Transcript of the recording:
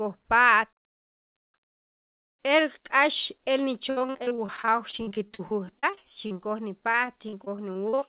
pa't el k'ax eni chon e wujaw xinkitujuj taj kinkoj nipa't kinkoj niwuq